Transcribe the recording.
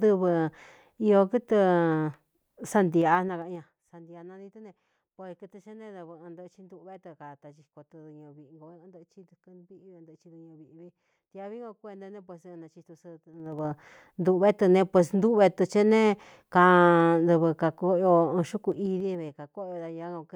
dɨvɨ iō kɨtɨ santiaa nakaꞌan ña santia naini tɨ́ ne po e kɨtɨ chá neé dɨvɨ an ntɨchɨ ntûꞌvé tɨ kataxiko tɨdɨñɨviꞌi ngo n ntɨthɨ dɨkɨ íꞌvi ntɨi dɨñɨviꞌī vi tiavií nko kuenta né pues ɨn nachitu sɨɨvɨ ntuꞌvé tɨ ne pues ntûꞌve tɨ chɨ nee kanndɨvɨ kakóꞌoio ɨn xúku idí ve kākóꞌo o dañá ng o